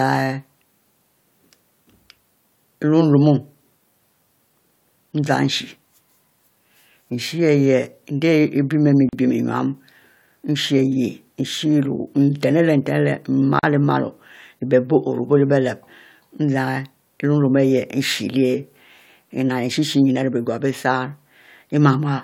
zan ilum-lumu ishiel, isheh yah ibinn-miel binne nten leh nten leh inilo inile bie bieh ourrobo leh bie lep zari ilum-ilumu ihieh ishieh ishieh bie kunni, bie sari ima-miele